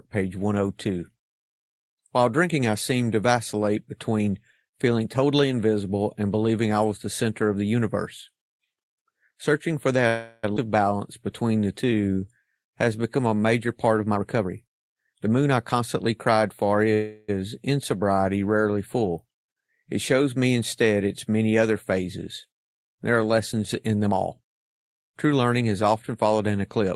page 102. While drinking, I seemed to vacillate between feeling totally invisible and believing I was the center of the universe. Searching for that elusive balance between the two has become a major part of my recovery. The moon I constantly cried for is, in sobriety, rarely full. It shows me instead its many other phases. There are lessons in them all. True learning has often followed an eclipse,